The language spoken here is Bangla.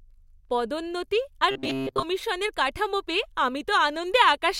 পদোন্নতি আর বেশি কমিশনের কাঠামো পেয়ে আমি তো আনন্দে আকাশে